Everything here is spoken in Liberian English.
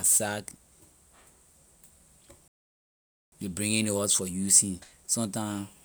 sac ley bring it in ley house for using. sometimes